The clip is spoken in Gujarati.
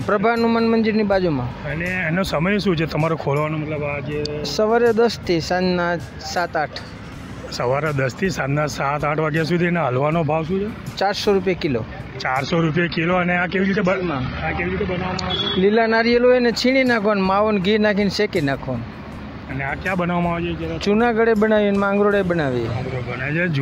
પ્રભા હનુમાન મંદિરની બાજુમાં અને એનો સમય શું છે તમારો ખોલવાનો મતલબ આ સવારે દસથી સાંજના સાત આઠ સવારે દસથી સાંજના સાત આઠ વાગ્યા સુધી એના હલવાનો ભાવ શું છે ચારસો રૂપિયા કિલો ચારસો રૂપિયા કિલો અને આ કેવી રીતે આ કેવી રીતે બનાવવામાં આવે લીલા નારિયેલો એને છીણી નાખવાનું માવન ઘી નાખીને શેકી નાખવાનું અને આ ક્યાં બનાવવામાં આવે છે જુનાગઢે બનાવીએ અને માંગરોળે બનાવી માંગરોળ બને છે